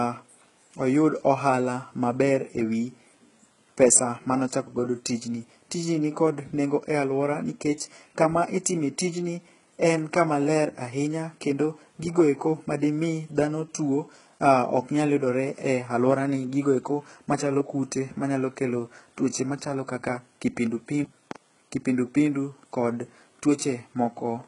oyud ohala maber e wi pes a manochakogodo tijni. Tijni nikod nengo e alwora nikech kama itime tijni en kama ler ahinya kendo gigoeko madimi dhano tuo oknyal yudore e alworani gigoeko machalo kute manyalo kelo tuoche machalo kaka kipindupindu kod tuoche moko.